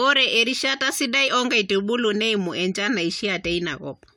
Ore erishata sidai oo nkaitubulu neimu enchan naishia teina kop.